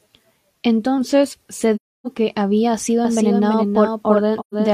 Entonces se que había sido envenenado por orden de